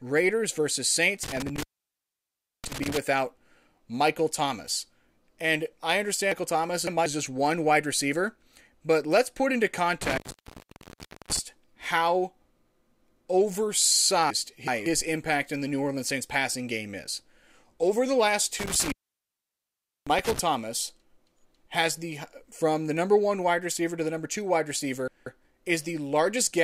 Raiders versus Saints, without Michael Thomas. And I understand Michael Thomas is just one wide receiver, but let's put into context just how oversized his impact in the New Orleans Saints passing game is. Over the last two Thomas has the from the number 1 wide receiver to the number 2 wide receiver is the largest